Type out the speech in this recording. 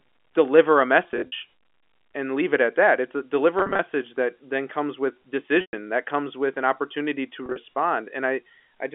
deliver a message and leave it at that it's a, deliver a message that then comes with decision that comes with an opportunity to respond and i i